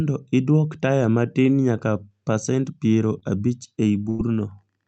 mondo iduok taya matin nyaka pasent piero abich ei burno